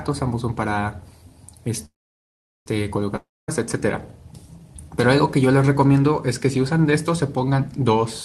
ambos son para este, colocar etc. Pero algo que yo les recomiendo es que si usan de estos se pongan dos